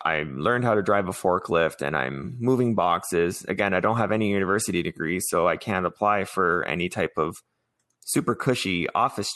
I learned how to drive a forklift and I'm moving boxes. Again, I don't have any university degree, so I can't apply for any type of super cushy office